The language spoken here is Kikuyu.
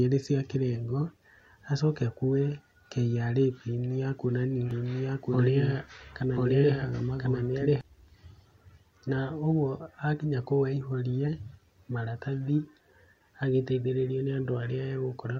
igĩrĩ cia kĩrengo, acoke akue KRA pin ya kũonania ũrĩa kana nĩarĩhaga magoti, na ũguo akinya kũu aihũrie maratahi agĩteithĩrĩrio nĩ andũ arĩa egũkora